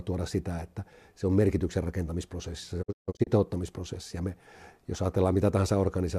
tuoda sitä, että se on merkityksen rakentamisprosessissa, se on, se on sitouttamisprosessi ja me, jos ajatellaan mitä tahansa organisaatiota,